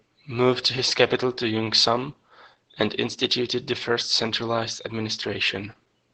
moved his capital to Yuksom and instituted the first centralised administration.